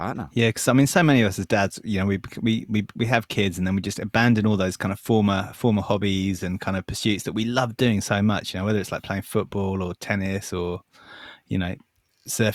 partner. Yeah, because I mean, so many of us as dads, you know, we, we we we have kids, and then we just abandon all those kind of former former hobbies and kind of pursuits that we love doing so much. You know, whether it's like playing football or tennis or, you know, surfing